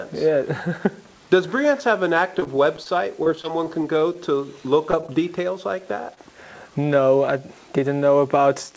Yeah. Does Brienz have an active website where someone can go to look up details like that? No, I didn't know about